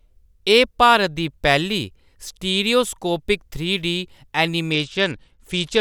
एह्‌‌ भारत दी पैह्‌ली stereoscopic three D animation feature